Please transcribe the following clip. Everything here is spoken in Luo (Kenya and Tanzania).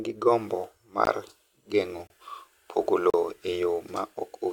nigi gombo mar geng’o pogo lowo e yo ma ok